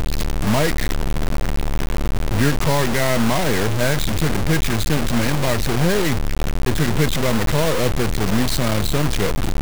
Mike your car guy Meyer actually took a picture and sent it to my inbox. Said, "Hey, they took a picture by my car up at the Nissan Suntrup."